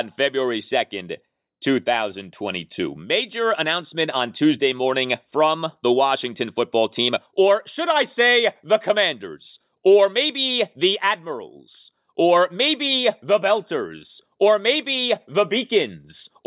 February 2nd, 2022. Major announcement on Tuesday morning from the Washington football team, or should I say the Commanders, or maybe the Admirals or maybe the Belters, or maybe the Beacons,